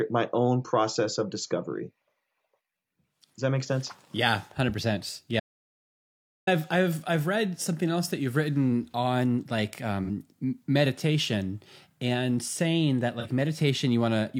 my own process of discovery. Does that make sense? Yeah, 100%. Yeah. I've I've I've read something else that you've written on like um, meditation, and saying that like meditation you want to you